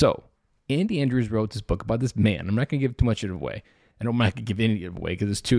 So, Andy Andrews wrote this book about this man. I'm not going to give too much of it away. I don't want to give any of it away because it's too